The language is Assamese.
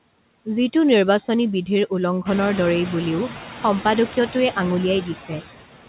যিটো নিৰ্বাচনী বিধিৰ উলংঘনৰ দৰেই বুলিও সম্পাদকীয়টোৱে আঙুলিয়াই দিছে